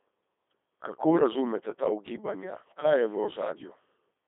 Kako razumete ta ugibanja, kaj je v ozadju?